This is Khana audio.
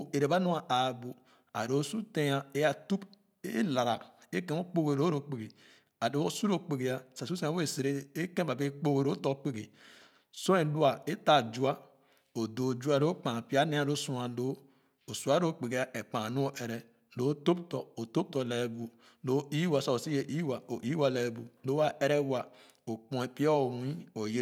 ɛrɛ ba nwe aa bu o su tee é a tup é lala é kèn o kpuugeh loo lo kpugi ale o su loo kpugi ah sa su sia wɛɛ serɛ é kèn ba wɛɛ kumgeh loo tɔ kpugi sor é lua a ta zua o doo zua loo kpan pya nee a lo sua loo o su a loo kpugi ɛp kpan nu o ɛrɛ lo o tup tɔ o tup tɔ lee bu lo ii-wa sa o sia ii-wa o ii-wa lɛɛ bu lo waa ɛrɛ wa o kpoa pya o nwii o yɛrɛ